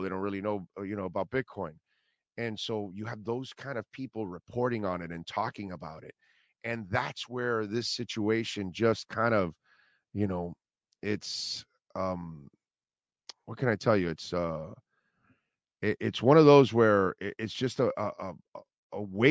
They don't really know, uh, you know, about Bitcoin. And so you have those kind of people reporting on it and talking about it. And that's where this situation just kind of, you know, it's um what can I tell you? It's uh it, it's one of those where it, it's just a, a a wave